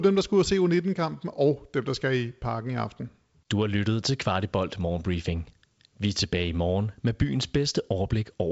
dem, der skulle se U19-kampen, og dem, der skal i parken i aften. Du har lyttet til Kvartibolt Morgenbriefing. Vi er tilbage i morgen med byens bedste overblik over